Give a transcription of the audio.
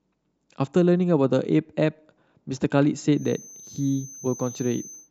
after learning about the app Mister Khalid said that he will consider it